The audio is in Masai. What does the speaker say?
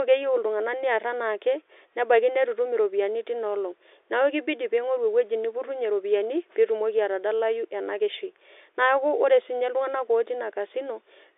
keyeu ltunganak nilak anaake nebaki netu itum iropiyiani teuina olong, naaku keibidi piing'oru eweji nipurunye iropiyiani piitumoki atadalayu enkesheni, naaku ore sii ninye ltunganak otii ina kasino